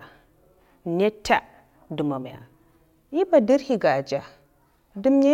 nga ntè dè' mam'ngaya nyeba ndirhi ga a'zye dem ngaya